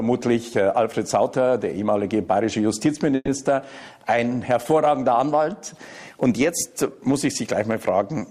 vermutlich, äh, Alfred Sauter, der ehemalige bayerische Justizminister, ein hervorragender Anwalt. Und jetzt muss ich Sie gleich mal fragen,